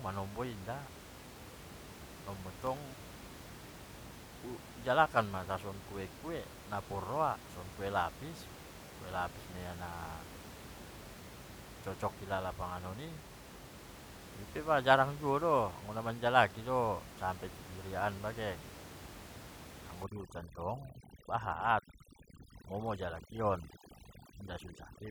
manombo inda. pala tong di jalakan ma tarsongon kue-kue naporroha songon kue lapis, kue lapis ma ia na cocok ilala panganon i, ipe majarang juo do okkon manjalaki do, sampe tu girang an bage. onggo di huta tong bahat, momo jalakion nda susah